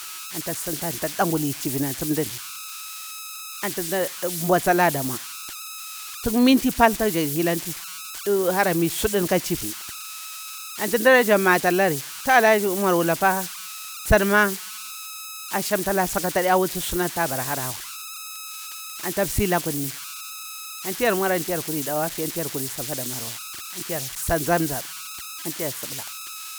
tun ta sinta antu ta ɗaguli chivini asi mdani antu mda bwasala damau tum minti pal taktak tu hilantu haramin sudu ka chwi antu mda rajaktu mata lari tu alhaji umar ulapa tsanma a shamfa kri saka tsaɗafa wutu sutu ta bara harawa antu ta msi lakurni antu yar mauri antu yar kuri safa da marwa ka dawafi antu yar sa tham tham tu yar suɓuba